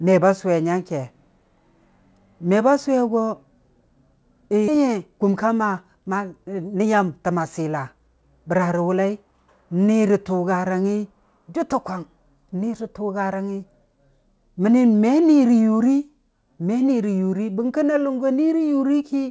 me ba sʊwe nyangke, me ba sʊwe go ye kum ka ma nən yam təmma Sila, bəra rə wʊllai, n'ni rə tʊgarangngi jʊtəkwang, ni rə tʊgarangngi, mənni men ni rə yurii, me ni rə bangka, na nʊ go ni rə yurii ki